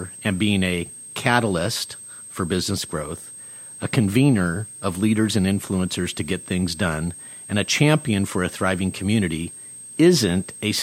and being a catalyst for business growth, a convener of leaders and influencers to get things done, and a champion for a thriving community isn't a